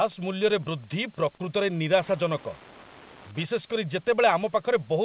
gas ମୂଲ୍ୟରେ ବୃଦ୍ଧି ପ୍ରକୃତରେ ନିରାଶାଜନକ, ବିଶେଷ କରି ଯେତେବେଳେ ଆମ ପାଖରେ ବହୁତ